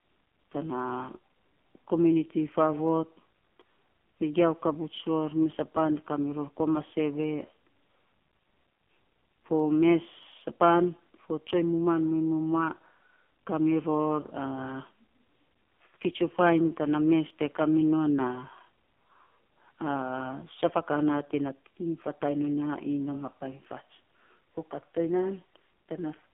tana kominiti faavot vegiau kabut ror, mesapan kamiror koma sevee mesa pan, fo tsoiny mumua an muiny mumua kamiror fitsufainy tana mes te kaminon na saf a ka na te fatang non ya iny nom a painy fats. Fo kat toya nan tanatsoiny